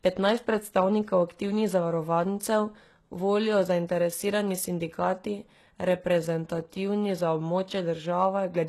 Petnajst predstavnikov aktivnih zavarovancev volijo zainteresirani sindikati, reprezentativni za območje države,